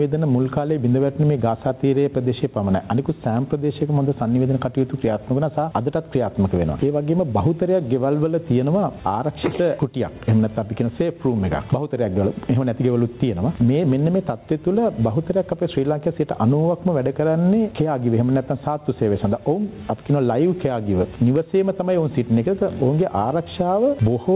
මුල්කාලේ බිඳවැටනීමේ ගාසාතීරයේ ප්‍රදේශය පමණ අනිකු සෑම් ප්‍රදේශක මොද සන්නිවදන කටයුතු ක්‍රියාත්මකන සහ අදටත් ක්‍රියාත්මක වෙනවා ඒ වගේම බහුතරයක් ගෙවල්වල තියෙනවා ආරක්ෂිත කුටියක් එමනත් අපි කියන සේපරූම් එකක් බහුතරයක් ගල එහම නැතිගවලුත් තියෙනවා මේ මෙන්න මේ තත්ත්වය තුළ බහුතරයක් අපේ ශ්‍රී ලාංකය සිට අනුව සේවාවක්ම වැඩ කරන්නේ කයාගිව එහෙම නැත්නම් සාත්තු සේවය සඳහා ඔවුන් අපි කියනවා ලයිව් කයාගිව නිවසේම තමයි ඔවුන් සිටින එක. ඔවුන්ගේ ආරක්ෂාව බොහෝ